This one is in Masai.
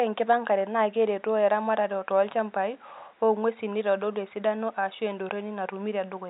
enkipanagre naakeretoo eramatare toolchambai ong'wesin neitodolu esidano eshuu entoroni natumi tedukuya.